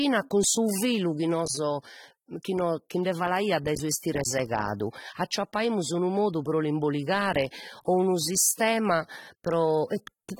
fina cun su filu chi no chi nde falaiat dai su 'estire segadu, acciappaimus unu modu pro l'imboligare o unu sistema pro e